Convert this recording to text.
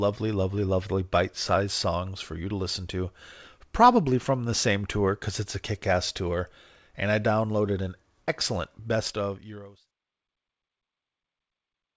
lovely, lovely, lovely bite sized songs for you to listen to. Probably from the same tour because it's a kick ass tour. And I downloaded an excellent best of Euro 73 compilation, so I don't have to